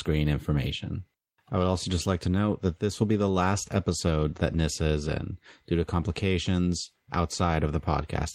screen information. I would also just like to note that this will be the last episode that Nissa is in due to complications outside of the podcast